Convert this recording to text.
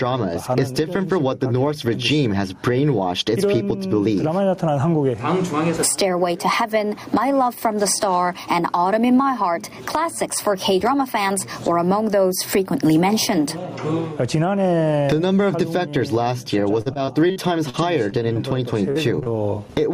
dramas is different from what the North's regime has brainwashed its people to believe. Stairway to Heaven, My Love from the Star, and Autumn in My Heart, classics for K drama fans, were among those frequently mentioned. The number of defectors last year was about three times higher than in 2022. It